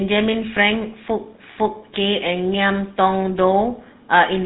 Benjamin Frank Foong Fook Kay and Ngiam Tong Dow are in